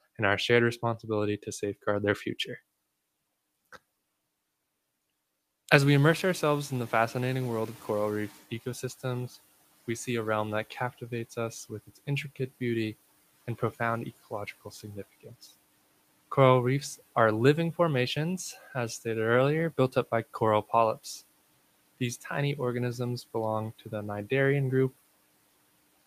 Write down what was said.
and our shared responsibility to safeguard their future. As we immerse ourselves in the fascinating world of coral reef ecosystems, we see a realm that captivates us with its intricate beauty and profound ecological significance. Coral reefs are living formations, as stated earlier, built up by coral polyps. These tiny organisms belong to the Cnidarian group.